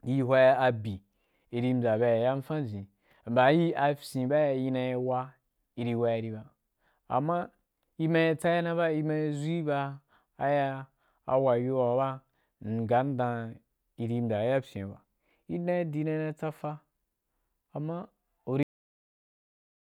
ri hwa abi i ri mbya byea ya fan fan jini u mbya ayi afyen ba ina waa iri wai di ba amma i mai tsai na ba i ma dʒui ba a wayo waga ba m gan dara iri mbya wa yaya ku pyen ba i don yi dii dan i tsafa fa amma u ri